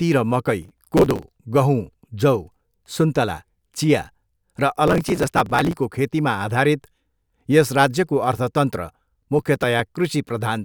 र मकै, कोदो, गहुँ, जौ, सुन्तला, चिया र अलैँचीजस्ता बालीको खेतीमा आधारित यस राज्यको अर्थतन्त्र मुख्यतया कृषिप्रधान